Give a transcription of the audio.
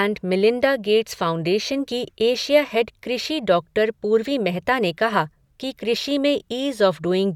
and Melinda Gates Foundation की Asia head कृषि doctor Purvi Mehta ने कहा कि कृषि में ईज़ आफ़ डूइंग